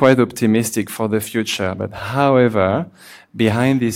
quite optimistic for the future. But however, behind these